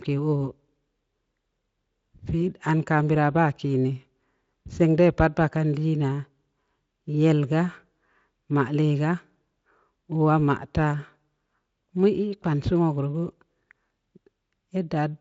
oo, bid ann kamburaa baa kehn dii, seng de pat baa kan lii naa, yel gaa, maa leh gaa, oowaa ma taa, mu yi kpansi nwogu rii gu, yedda